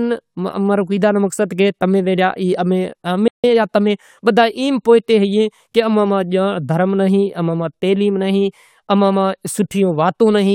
کراں وڑی رانڑی باغ زاں وڑی شیتا ماتا میں زاں وڑی زان ہوئے تو زان میں زایاں کانہوڑو ہوئے تو رانت رماں